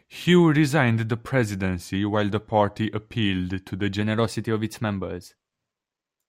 Hue resigned the Presidency while the Party appealed to the generosity of its members.